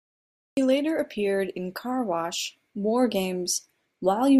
later appeared in "Car Wash", "WarGames", "While You